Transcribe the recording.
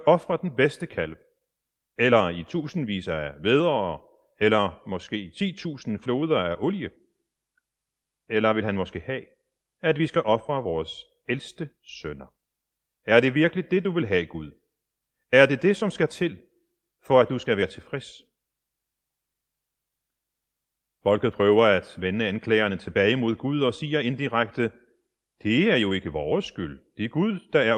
ofre den bedste kalv, eller i tusindvis af vedere eller måske 10.000 floder af olie? Eller vil han måske have, at vi skal ofre vores ældste sønner? Er det virkelig det, du vil have, Gud? Er det det, som skal til, for at du skal være tilfreds? Folket prøver at vende anklagerne tilbage mod Gud og siger indirekte, det er jo ikke vores skyld, det er Gud, der er